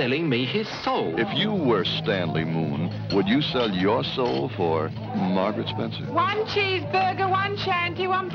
selling me his soul. If you were Stanley Moon, would you sell your soul for Margaret Spencer? One cheeseburger, one shanty, one